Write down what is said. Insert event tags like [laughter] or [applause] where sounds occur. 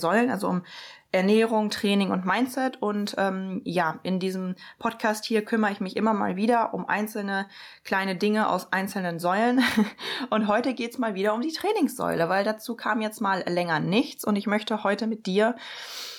Säulen, also um Ernährung, Training und Mindset. Und ähm, ja, in diesem Podcast hier kümmere ich mich immer mal wieder um einzelne kleine Dinge aus einzelnen Säulen. [laughs] Und heute geht's mal wieder um die Trainingssäule, weil dazu kam jetzt mal länger nichts. Und ich möchte heute mit dir